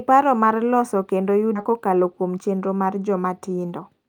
paro mar lontho kendo yudo kokalo kuom chenro mar joma tindo.